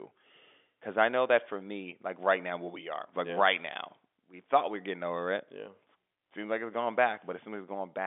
Cause I know that for me, like right now where we are, like yeah. right now, we thought we are getting over it. Yeah. It's seems like it's gone back, but it seems like it's going